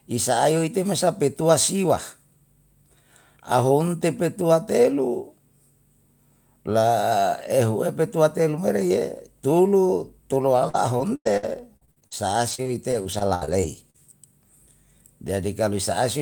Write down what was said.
i sa'a yo ite masa petua siwa, ahun te petua telu, la ehue petau telu here ye. Dulu tuluala ahon te sa'a si ite usa la lei, jadi kalu sa'a si